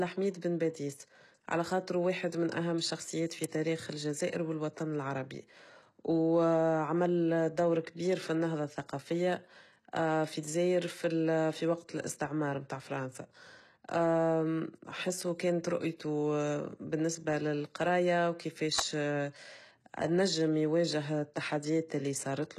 الحميد بن بديس، على خاطرو واحد من أهم الشخصيات في تاريخ الجزائر والوطن العربي، أو عمل دور كبير في النهضة الثقافية في جزاير في في وقت الاستعمار متاع فرنسا احسه كانت رؤيته بالنسبة للقراية وكيفاش انجم يواجه التحديات اللي صارت